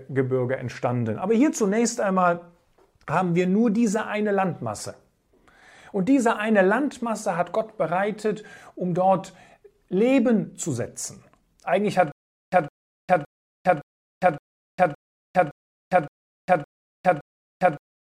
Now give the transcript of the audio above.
entstanden. Aber hier zunächst einmal haben wir nur diese eine Landmasse. Und diese eine Landmasse hat Gott bereitet, um dort Leben zu setzen. Eigentlich hat für